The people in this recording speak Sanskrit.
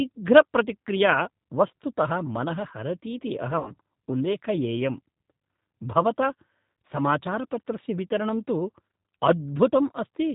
शीघ्रप्रतिक्रिया वस्तुतः मनः हरतीति अहं उल्लेखयेयम्। भवता समाचारपत्रस्य वितरणं तु अद्भुतम् अस्ति।